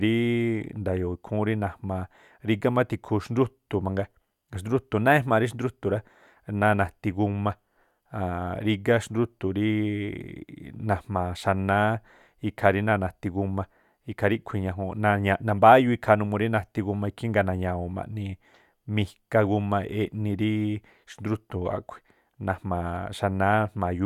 nda̱yo̱oꞌ ikhúún rí najmaa. Rigá má tikhu xndrútu̱ mangaa, xndrútu̱ náá ejmaa xndrútu̱ rá, náa̱ nati guma, rígá xndrútu̱ ríí najma̱a xa̱náá ikhaa rí náa̱ nati guma ikhaa ríꞌkhui̱ ̱ñajuun na̱ña̱a̱ nambáyuu ikhaa numuu rí nati guma ikhí, ngaa̱ na̱ñawu̱u̱n maꞌnii̱ mika guma eꞌni rí xndrútu̱ aꞌkhui̱. Najma̱a̱ xanáá jma̱a